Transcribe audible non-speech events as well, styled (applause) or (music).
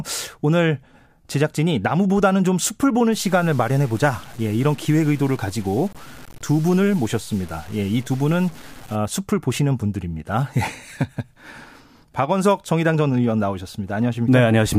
오늘 제작진이 나무보다는 좀 숲을 보는 시간을 마련해 보자. 예, 이런 기획 의도를 가지고 두 분을 모셨습니다. 예, 이 두 분은 어, 숲을 보시는 분들입니다. (laughs) 예. 박원석 정의당 전 의원 나오셨습니다. 안녕하십니까? 네, 안녕하십니까?